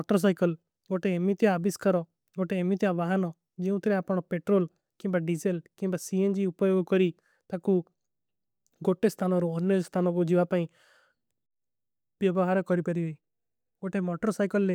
Motor cycle ଗୋଟେ ଏମୀ ତିଯା ଆବୀଶ କରୋ ଗୋଟେ ଏମୀ ତିଯା। ଵହାନୋ ଜିଏ ଉତରେ ଆପକା ପେଟ୍ରୋଲ କେଂବା ଡୀଜଲ କେଂବା ସୀ ଏଂଜୀ। ଉପଯୋଗ କରୀ ତକୁ ଗୋଟେ ସ୍ଥାନୋର ଅନୁଯ ସ୍ଥାନୋର କୋ ଜିଵାପାଇଂ। ପିଯଵାହର କରୀ ପରୀଵୀ ଗୋଟେ ମୋଟର ସାଇକଲଲେ